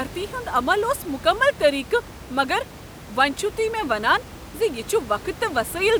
برتی ہنٛد عمل اوس مکمل طریقہ مگر وۄنۍ چھو تہۍ مےٚ ونان ز یہ چھ وقت تہٕ وسایل